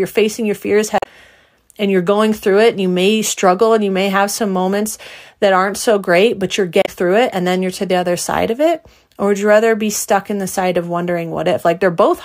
facing your fears head and you're going through it and you may struggle and you may have some moments that aren't so great, but you're getting through it and then you're to the other side of it? Or would you rather be stuck in the side of wondering what if? Like they're both